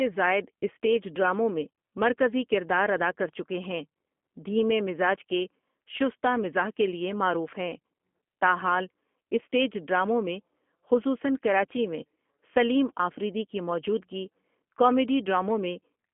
سے زائد اسٹیج ڈراموں میں مرکزی کردار ادا کر چکے ہیں، دھیمے مزاج کے شستہ مزاح کے لیے معروف ہیں تاحال اسٹیج ڈراموں میں خصوصا کراچی میں سلیم آفریدی کی موجودگی کامیڈی ڈراموں میں